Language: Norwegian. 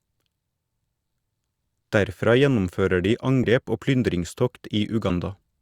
Derfra gjennomfører de angrep og plyndringstokt i Uganda.